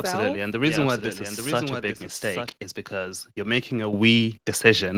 yourself? Yeah, absolutely. And the reason why this is such a big mistake is because you're making a we decision